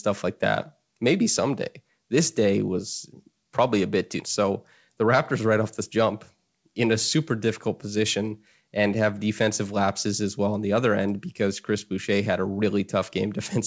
stuff like that. Maybe someday. This day was probably a bit too So the Raptors, right off this jump, in a super difficult position and have defensive lapses as well on the other end because Chris Boucher had a really tough game